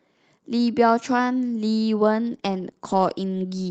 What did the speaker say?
Lim Biow Chuan Lee Wen and Khor Ean Ghee